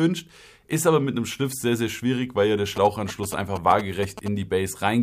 gewünscht. Ist aber mit einem Schliff sehr, sehr schwierig, weil ja der Schlauchanschluss einfach waagerecht in die Base